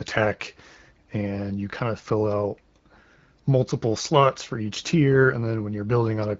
attack, and you kind of fill out multiple slots for each tier. And then when you're building on a